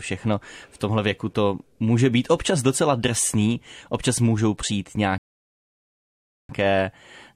všechno. V tomhle věku to může být občas docela drsný, občas můžou přijít nějaké